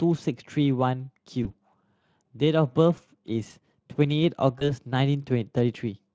two six three one Q date of birth is twenty eight August nineteen thirty three